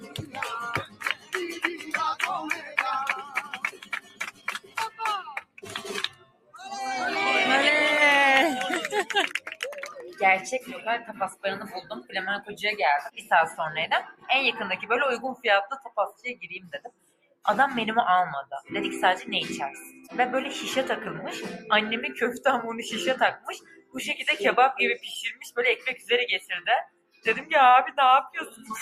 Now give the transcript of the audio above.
gerçek lokal tapas barını buldum. Flamenkocuya geldim. Bir saat sonraydı. En yakındaki böyle uygun fiyatlı tapasçıya gireyim dedim. Adam menümü almadı. Dedik sadece ne içersin? Ve böyle şişe takılmış. Annemin köfte hamurunu şişe takmış. Bu şekilde kebap gibi pişirmiş. Böyle ekmek üzeri getirdi. Dedim ki abi ne yapıyorsun